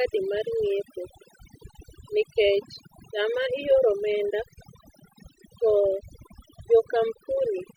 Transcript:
kadi mar ng'iepo nikech, sama ioro omenda to jo kampuni